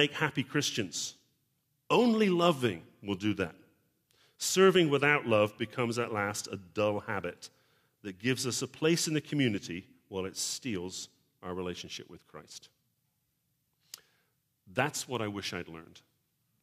make happy Christians. Only loving will do that. Serving without love becomes at last a dull habit that gives us a place in the community while it steals our relationship with Christ. That's what I wish I'd learned